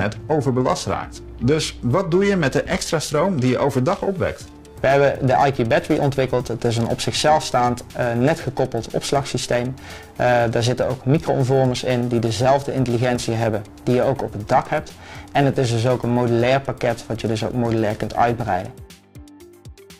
overbelast raakt. Dus wat doe je met de extra stroom die je overdag opwekt? We hebben de IQ Battery ontwikkeld. Het is een op zichzelf staand, eh, net gekoppeld opslagsysteem. Eh, daar zitten ook microonvormers in die dezelfde intelligentie hebben die je ook op het dak hebt. En het is dus ook een modulair pakket wat je dus ook modulair kunt uitbreiden.